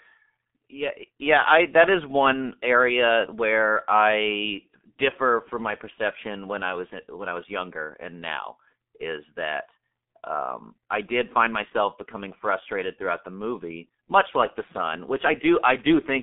yeah yeah i that is one area where i differ from my perception when i was when i was younger and now is that um, i did find myself becoming frustrated throughout the movie much like the son, which I do I do think